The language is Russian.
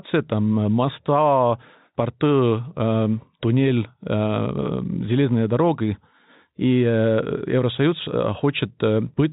там моста, порты, туннель, железные дороги. И Евросоюз хочет быть